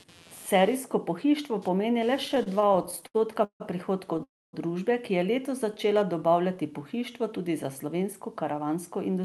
Serijsko pohištvo pomeni le še dva odstotka prihodkov družbe, ki je letos začela dobavljati pohištvo tudi za slovensko karavansko